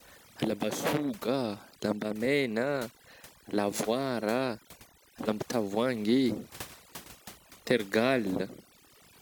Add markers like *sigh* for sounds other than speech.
lamba soga ah *noise* lambamegna ah, lavoara ah, lamba tavoahangy eh, *noise* tergal,